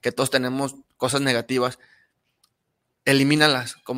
que todos tenemos cosas negativas. Elimínalas, como